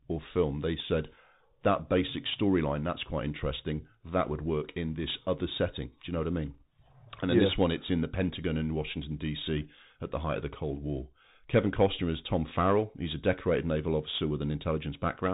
or film. They said, that basic storyline, that's quite interesting. That would work in this other setting. Do you know what I mean? And in yeah. this one, it's in the Pentagon in Washington, D.C. at the height of the Cold War. Kevin Costner is Tom Farrell. He's a decorated naval officer with an intelligence background.